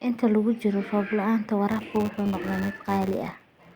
Inta lagu jiro roob la'aanta, waraabku wuxuu noqdaa mid qaali ah.